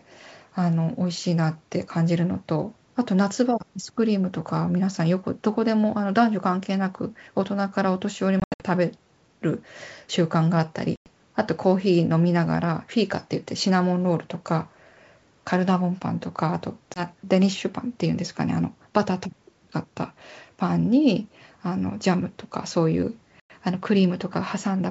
あの、美味しいなって感じるのと、あと夏場、アイスクリームとか、皆さんよくどこでも、あの、男女関係なく、大人からお年寄りまで食べる習慣があったり、あとコーヒー飲みながら、フィーカって言ってシナモンロールとか、カルダモンパンとか、あとザ・デニッシュパンっていうんですかね、あの、バターとかったパンに、あの、ジャムとか、そういう、あの、クリームとか挟んだ